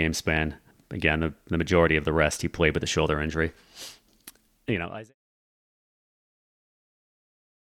game span. Again, the, the majority of the rest he played with a shoulder injury. You know, Isaiah has his issues on offense. I just listed them. And